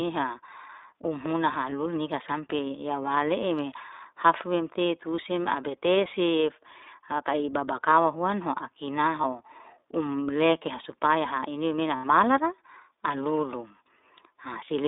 meha um huna haluy nika sampi ya wale ime hafwemte tusem abetesef, haka baba bakwa huanho akinaho, um lekeha supaya ha iniwimena malara alulum. Ha sileu